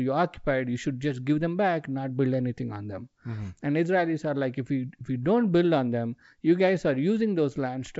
you occupied. You should just give them back, not build anything on them. Mm-hmm. And Israelis are like, if we, if we don't build on them, you guys are using those lands to